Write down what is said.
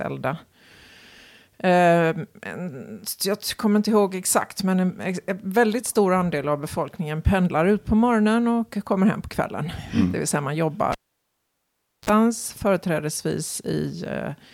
jag kommer inte ihåg exakt, men en, väldigt stor andel av befolkningen pendlar ut på morgonen och kommer hem på kvällen. Mm. Det vill säga man jobbar annanstans, företrädesvis i